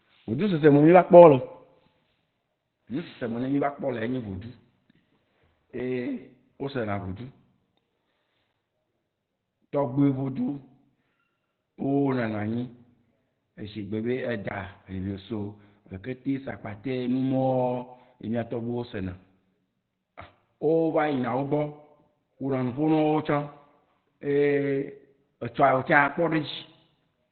Vodu sese me mí va kpɔ wó le. Vodu sese yi me ne mí va kpɔ wó lea yenye vodu. Ye wó se na vodu. Tɔgbuiwó vodu wó nana anyi, shigbe be eda, hebieso, ekete, sakpate. Enu mawó ye mía tɔgbuiwó se na. wó va yina wó gbɔ pona nupo nawó tsã. Eye etsɔa wò tsa akpɔ ɖe eŋutsi